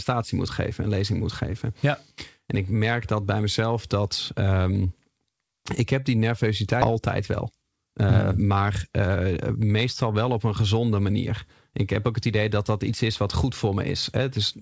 presentatie moet geven, een lezing moet geven. Ja. En ik merk dat bij mezelf dat ehm, ik heb die nervositeit altijd wel. Uh, Maar eh, meestal wel op een gezonde manier. Ik heb ook het idee dat dat iets is wat goed voor me is. Het is